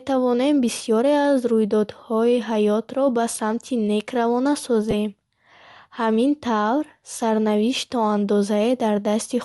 метавонем бисёре аз рӯйдодҳои ҳаётро ба самти нек равона созем. Ҳамин тавр, сарнавишт то андозае дар дасти